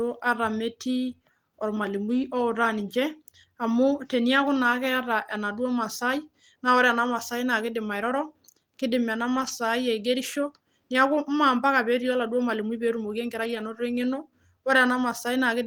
ata metii ormalimui outaa ninche amu teniaku naa keeta enaduo masai naa ore ena masai naa kidim airoro kidim ena masai aigerisho niaku mee ampaka petii oladuo malimui petumoki enkerai anoto eng'eno wore ena masai naa